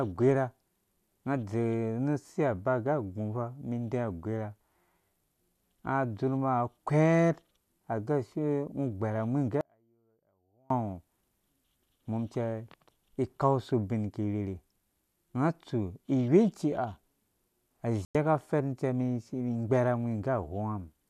agwerha unga adze nu usia aba agɛ itorngo aghomga ungo umum cɛ ikan ubin ubi iki irherhe ungo atsu iwoi azhe ka afɛtum cɛ umum igbɛr angwa nggɛ aghonga umum